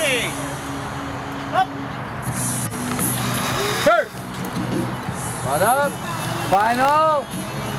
Ready! Up! First! One up! Final!